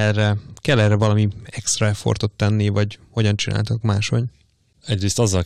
erre, kell erre valami extra effortot tenni, vagy hogyan csináltak máshogy. Egyrészt azzal